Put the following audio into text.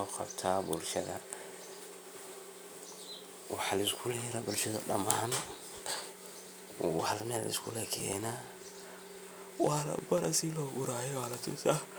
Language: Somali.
logabta bulshada, waxa liskuyera bulshada daman, mel aya liskulakena, walabari sii logurayo, walatusah,